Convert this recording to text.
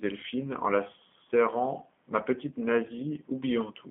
Delphine en la serrant, ma petite Nasie, oublions tout.